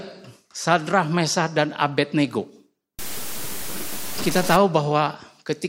Sadrah, Mesah, dan Abednego. Kita tahu bahwa ketika